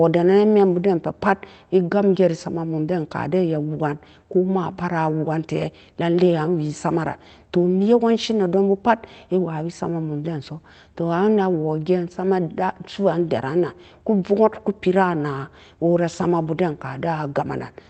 danan miian boo den gaa pat e gam jeri sama mum den ka den e woo kan koo maa pat e woo ken tee nan lee an wee sama ran toh yawan shi ne don bu pat e wawee sama mum den soo toh an na woo gee same dan su'uandaran nan ku wo'ut pera na wora sama bu da'an ka deen a gaa mee nan